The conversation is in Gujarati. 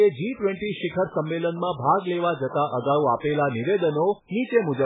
જી ટ્વેન્ટી શિખર સંમેલનમાં ભાગ લેવા જતાં અગાઉ આપેલા નિવેદનનો નીચે મુજબ